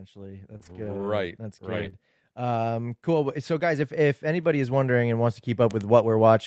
potentially. That's good. Right. That's good. Right. Um, cool. So guys, if if anybody is wondering and wants to keep up with what we're watching,